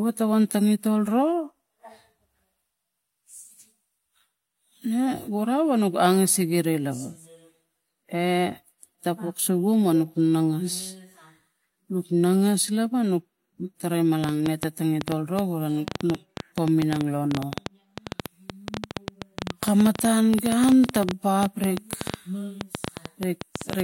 owa ta wan tangintol ro ne gura wanok angasik giri la e tapuk sagum o nuk nangas lava nuk taraim malang ngata tangintol ro gura nuk pa minang lo nu kamatan gun ta bap rik rik rik